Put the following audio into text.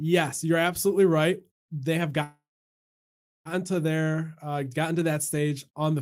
yes you're absolutely right they have gotten to their uh, gotten to that stage on the